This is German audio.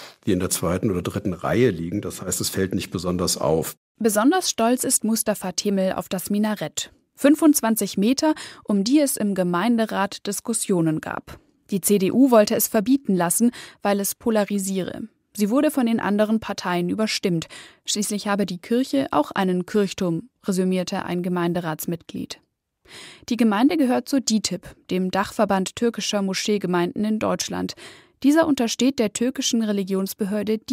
die in der zweiten oder dritten Reihe liegen. Das heißt, es fällt nicht besonders auf. Besonders stolz ist Mustafa Temel auf das Minarett. 25 Meter, um die es im Gemeinderat Diskussionen gab. Die CDU wollte es verbieten lassen, weil es polarisiere. Sie wurde von den anderen Parteien überstimmt. Schließlich habe die Kirche auch einen Kirchturm, resümierte ein Gemeinderatsmitglied. Die Gemeinde gehört zu DITIB, dem Dachverband türkischer Moscheegemeinden in Deutschland. Dieser untersteht der türkischen Religionsbehörde